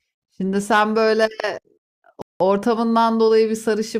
Şimdi sen böyle Ortamından dolayı bir sarışın